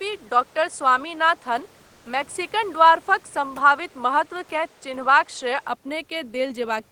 doctor Swaminathan, Mexican ड्वार्फक सम्भावित महत्वकेँ चिन्हबाक श्रेय अपनेकेँ देल जेबाक